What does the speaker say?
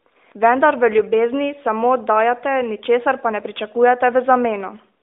Vendar v ljubezni samo dajete, ničesar pa ne pričakujete v zameno!